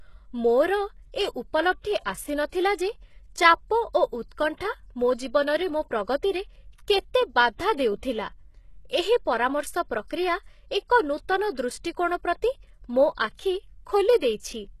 ମୋର ଏ ଉପଲବ୍ଧି ଆସିନଥିଲା ଯେ ଚାପ ଓ ଉତ୍କଣ୍ଠା ମୋ ଜୀବନରେ ମୋ ପ୍ରଗତିରେ କେତେ ବାଧା ଦେଉଥିଲା। ଏହି ପରାମର୍ଶ ପ୍ରକ୍ରିୟା ଏକ ନୂତନ ଦୃଷ୍ଟିକୋଣ ପ୍ରତି ମୋ ଆଖି ଖୋଲି ଦେଇଛି!